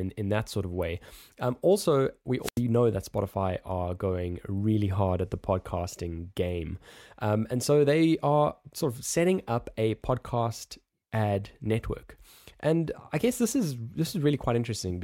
in, in that sort of way. Um, also, we we know that Spotify are going really hard at the podcasting game, um, and so they are sort of setting up a podcast ad network. And I guess this is this is really quite interesting